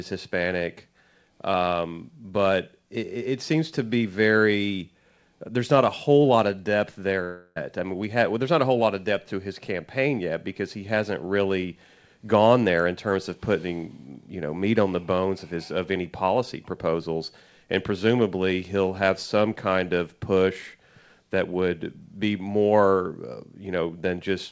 is Hispanic, um, but it, it, seems to be very. There's not a whole lot of depth there yet. I mean, we had well, there's not a whole lot of depth to his campaign yet because he hasn't really gone there in terms of putting you know meat on the bones of his of any policy proposals, and presumably he'll have some kind of push that would be more uh, you know than just